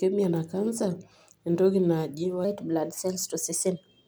leukemia na cancer entoki naaji white blood cells tosesen.